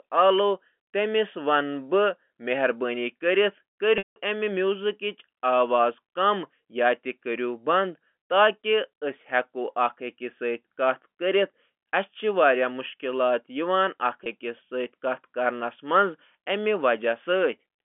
اسہِ کتھ کرِتھ۔ مہربأنی کْرتھ کْریو بند سُپیکر بند۔